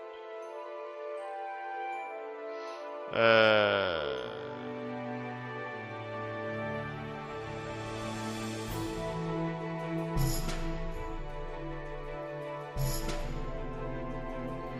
Euh,